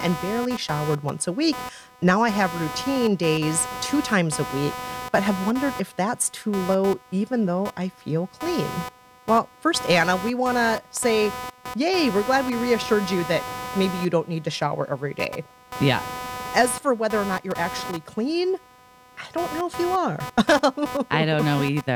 and barely showered once a week. Now I have routine days two times a week, but have wondered if that's too low, even though I feel clean. Well, first, Anna, we want to say, yay, we're glad we reassured you that maybe you don't need to shower every day. Yeah, as for whether or not you're actually clean, I don't know if you are. I don't know